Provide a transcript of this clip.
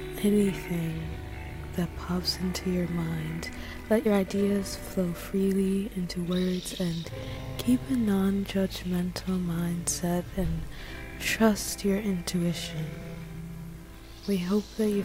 anything that pops into your mind. Let your ideas flow freely into words and keep a non judgmental mindset and trust your intuition. We hope that you